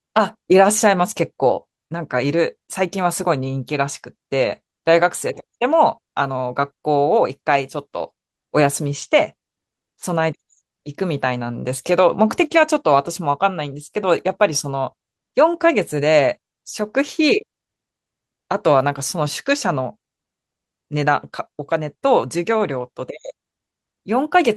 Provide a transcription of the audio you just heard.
あ、いらっしゃいます結構。なんかいる、最近はすごい人気らしくって、大学生でもあの学校を一回ちょっとお休みして、備え、行くみたいなんですけど、目的はちょっと私もわかんないんですけど、やっぱりその4ヶ月で食費、あとはなんかその宿舎の値段、か、お金と授業料とで、4ヶ